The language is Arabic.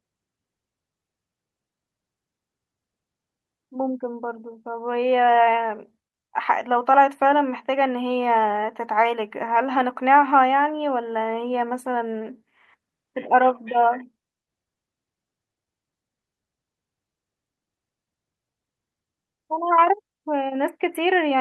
ممكن برضو طب هي ح- لو طلعت فعلا محتاجة ان هي تتعالج هل هنقنعها يعني ولا هي مثلا تبقى رافضة انا عارف ناس كتير يعني